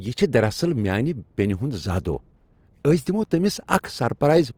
یہ چھ دراصل میانہ بینہ ہنٛد زا دوہ۔ أسۍ دِمو تٔمس اکھ سرپرائز